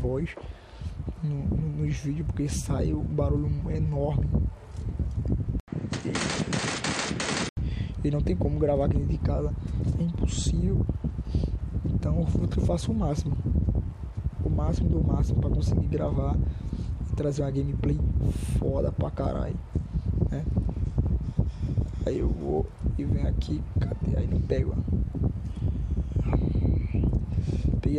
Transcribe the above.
voz no, no, nos vídeos, porque sai o um barulho enorme. E... E não tem como gravar aqui dentro de casa. É impossível. Então eu faço o máximo. O máximo do máximo para conseguir gravar e trazer uma gameplay foda pra caralho. Né? Aí eu vou e venho aqui. Cadê? Aí não pego. Peguei